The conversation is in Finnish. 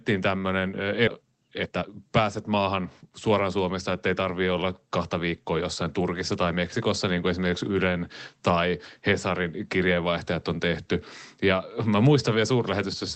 tämmöinen että pääset maahan suoraan Suomesta, ettei ei tarvitse olla kahta viikkoa jossain Turkissa tai Meksikossa, niin kuin esimerkiksi Ylen tai Hesarin kirjeenvaihtajat on tehty. Ja mä muistan vielä suurlähetystössä